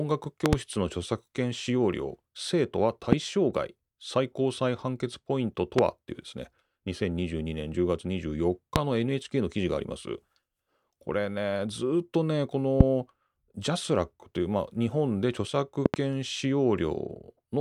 楽教室の著作権使用料、生徒は対象外、最高裁判決ポイントとはっていうですね、2022年10月24日の NHK の記事があります。これね、ずっとね、この、JASRAC という、まあ、日本で著作権使用料の、